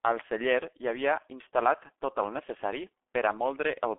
Al celler hi havia instal·lat tot el necessari per a moldre el